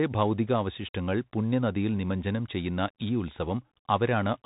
ഭൗതികാവശിഷ്ടങ്ങൾ പുണ്യനദിയിൽ നിമജ്ജനം ചെയ്യുന്ന ഈ ഉത്സവം അവരാണ്